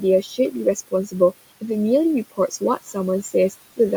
media should be responsible if IT merely reports what someone says without